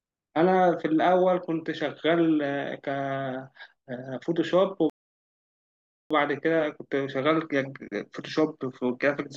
انا في الاول كنت شغال آه، ك آه، فوتوشوب وبعد كده كنت شغال ك- فوتوشوب في جرافيك